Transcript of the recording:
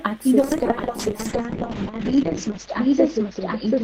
In order to access Starlog magazine, readers must access it through the Internet